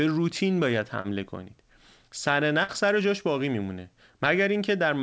به روتین باید حمله کنید سر نخ سر جاش باقی میمونه مگر اینکه در